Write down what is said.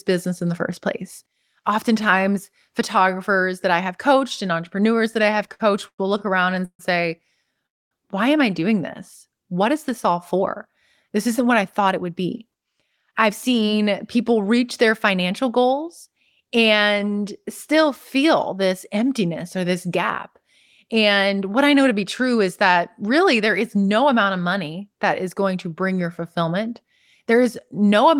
business in the first place? Oftentimes, photographers that I have coached and entrepreneurs that I have coached will look around and say, Why am I doing this? What is this all for? This isn't what I thought it would be. I've seen people reach their financial goals and still feel this emptiness or this gap. And what I know to be true is that really there is no amount of money that is going to bring your fulfillment. There is no